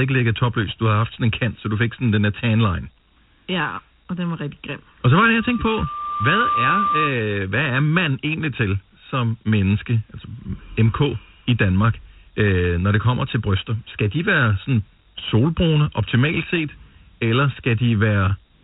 ikke ligget topløs. Du havde haft sådan en kant, så du fik sådan den der tanline. Ja, og den var rigtig grim. Og så var det, jeg tænkte på, hvad er, øh, hvad er man egentlig til som menneske, altså MK i Danmark, øh, når det kommer til bryster? Skal de være sådan solbrune optimalt set, eller skal de være